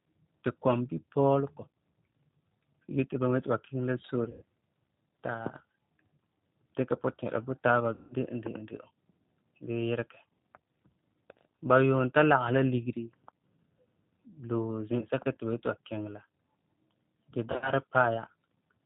ti kɔmbipɔɔlegɔ yeti bama yeti ba kiŋɛ la sore ta dikɛ puti'ira bo taaba de'em de'em de'em gee yiregɛ. Ba yuum ta lagesɛ la ligeri, loe zɛsɛka ti ba yeti ba kiŋɛ la. Di daarɛ paɛ ya